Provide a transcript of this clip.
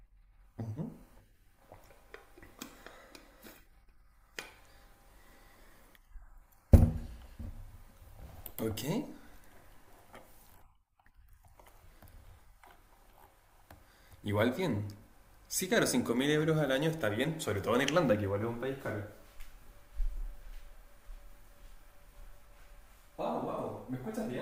Ok, igual bien. Sí, claro, 5.000 euros al año está bien, sobre todo en Irlanda, que igual es un país caro. Wow, wow, ¿me escuchas